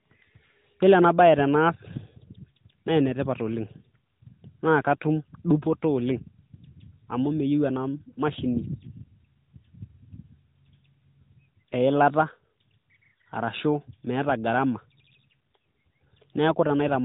Yiolo na baye tenaas nee ene tipat oleng' amu meyau ena mashini eilata arashu meeta gharama. Neeku tenaitamaa